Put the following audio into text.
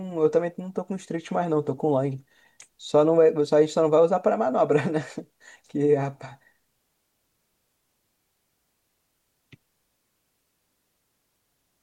com. Eu também não tô com street mais, não, tô com long. Só não vai, só, a gente só não vai usar pra manobra, né? Que, rapaz.